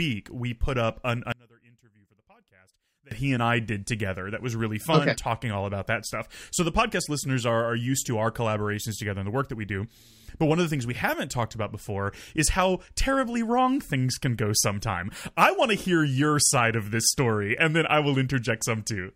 week we put up an, another interview for the podcast that he and I did together. That was really fun, okay. talking all about that stuff. So the podcast listeners are are used to our collaborations together and the work that we do. But one of the things we haven't talked about before is how terribly wrong things can go sometime. I want to hear your side of this story, and then I will interject some too.